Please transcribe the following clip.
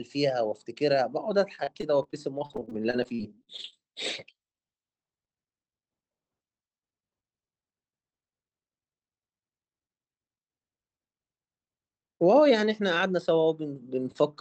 فيها وافتكرها بقعد اضحك كده وابتسم واخرج من اللي انا فيه وهو يعني احنا قعدنا سوا وبن- بنفكر